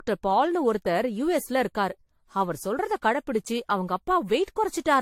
Doctor Paul ன்னு ஒருத்தர் US ல இருக்கார் அவர் சொல்றத கடப்பிடிச்சு அவங்க அப்பா வெயிட் கொறச்சுட்டாராம்.